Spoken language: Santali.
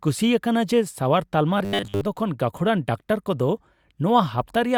ᱠᱩᱥᱤ ᱭᱟᱠᱟᱱᱟ ᱡᱮ ᱥᱟᱣᱟᱨ ᱛᱟᱞᱢᱟ ᱨᱮᱭᱟᱜ ᱡᱚᱛᱚ ᱠᱷᱚᱱ ᱜᱟᱹᱠᱷᱩᱲᱟᱱ ᱰᱟᱠᱛᱟᱨ ᱠᱚᱫᱚ ᱱᱚᱶᱟ ᱦᱟᱯᱛᱟ ᱨᱮᱭᱟᱜ